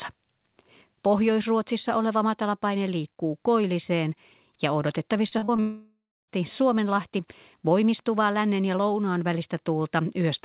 Pohjois-Ruotsissa oleva matalapaine liikkuu koilliseen – ja odotettavissa huomisiltaan asti Suomenlahti voimistuvaa lännen ja lounaan välistä tuulta yöstä